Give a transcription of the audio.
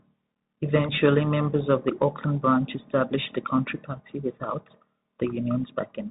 Eventually members of the Auckland branch established the Country Party without the Union's backing.